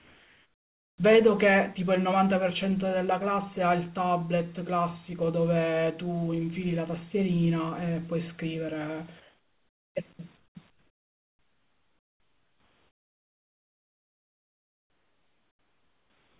Vedo che tipo il 90% della classe ha il tablet classico dove tu infili la tastierina e puoi scrivere. Eh,